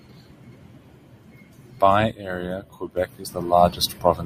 By area, Quebec is the largest province